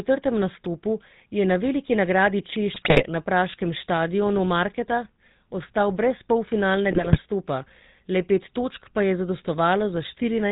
četrtem nastopu je na veliki nagradi Češke na praškem štadionu Marketa ostal brez polfinalnega nastopa, le pet točk pa je zadostovalo za štirinajsto